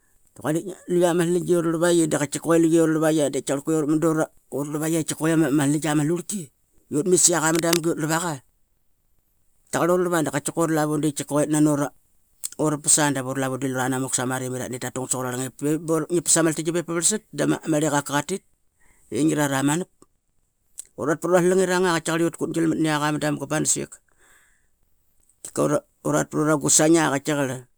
Nap di qatkiqa ama slingia ma slurlki. Tkiaqarl utmit siaqa ma damga I utrlava qa tkiaqarl ura rlava dava ralavu di tkiqa due itnani ura pasa davu ra lavu di lura namuk sama rim irat dan I tatu ngat sak urarlang. Ip bin gi pas ama atlingi bingia parlsat da ma rliqaka qa tit ngi rara manap. Urarat pru ra lingirany qatkiqarl ura qut gil mat niaq a